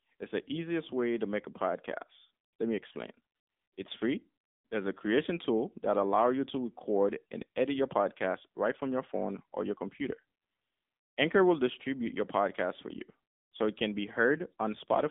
it's the easiest way to make a podcast. Let me explain. It's free. There's a creation tool that allows you to record and edit your podcast right from your phone or your computer. Anchor will distribute your podcast for you, so it can be heard on Spotify,